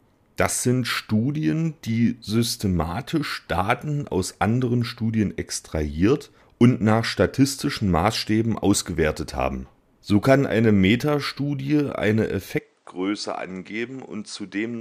Das sind Studien, die systematisch Daten aus anderen Studien extrahiert und nach statistischen Maßstäben ausgewertet haben. So kann eine Metastudie eine Effekt Effektgröße angeben und zudem